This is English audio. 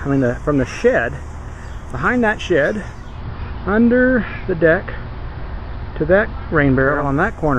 the, from the shed. Behind that shed, under the deck, to that rain barrel on that corner